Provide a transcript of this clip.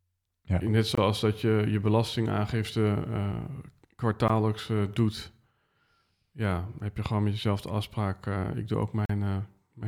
ja. net zoals dat je je belastingaangifte kwartaallijks doet ja, heb je gewoon met jezelf de afspraak, eh, ik doe ook mijn, uh, mijn